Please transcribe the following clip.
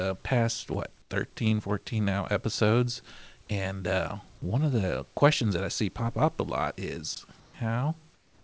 past, what, 13, 14 now episodes. And uh, one of the questions that I see pop up a lot is how